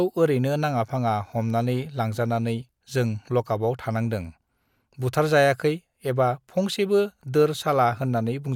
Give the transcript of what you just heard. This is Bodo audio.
ओरैनो नाङाफाङा हमनानै लांजानानै जों लकापआव थानांदों बुथारजायाखै एबा फंसेबो दोर चाला होननानै